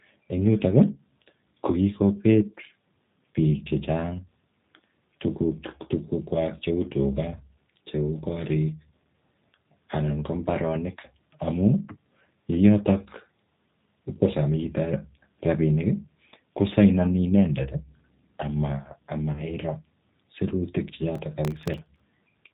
Eng yutok, ko kikobet biik chechang tuguk-tuguk kwak cheu tuga, cheu korik, anan ko mbaronik. Amu, ing yotok ipkosame chito rabinik, kosainani inendet amaa-amairo sirutik che chotok kakisir